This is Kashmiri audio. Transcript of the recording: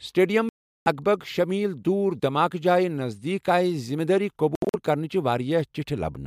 سٹیڈیم لَگ بَگ شے٘ میٖل دوُر دھماکہٕ جایہِ نزدیٖک آیہ ذمہٕ دٲری قبوُل کرنٕچہِ واریٛاہ چٹھہِ لبنہٕ ۔